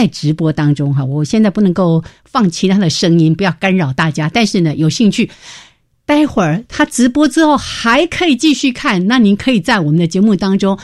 直播当中哈。我现在不能够放其他的声音，不要干扰大家。但是呢，有兴趣，待会儿他直播之后还可以继续看，那您可以在我们的节目当中